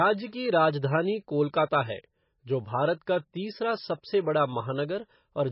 राज्य की राजधानी कोलकाता है, जो भारत का तीसरा सबसे बड़ा महानगर और